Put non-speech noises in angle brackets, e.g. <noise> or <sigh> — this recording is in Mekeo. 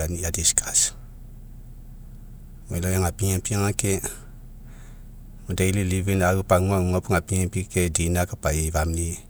aifania, <unintelligible> elao egapigapi ge ke <unintelligible> <hesitation> pagua aguga puo, gapigapi ke <unintelligible> akapai <unintelligible>